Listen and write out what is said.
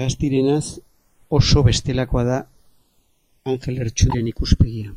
Anasagastirenaz oso bestelakoa da Anjel Lertxundiren ikuspegia.